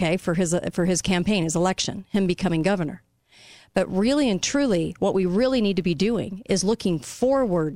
okay, for his uh, for his campaign, his election, him becoming governor. But really and truly, what we really need to be doing is looking forward